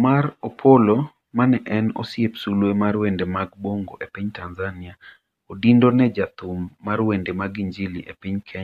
mar opollo mane en osiep sulwe mar wende mag bongo e piny Tanzania Odindo ne jathum mar wende mag injili e piny